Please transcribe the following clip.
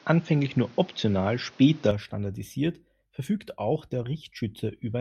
Anfänglich nur optional, später standardisiert, verfügt auch der Richtschütze über